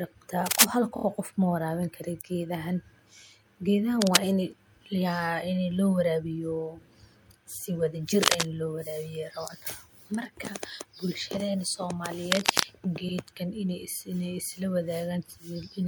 rabtaa, halko qof mawarabini karo geedahan, geedahan waa in lo warawiyo si wala jir ah lo warawiyo, marka bulshaadena somaliyeed geedkan in ee isla wadhagan in